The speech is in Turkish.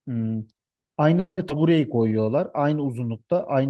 Hmm, aynı tabureyi koyuyorlar. Aynı uzunlukta, aynı